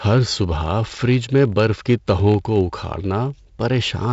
ہر صبح فریج میں برف کی تہوں کو اکھاڑنا پریشان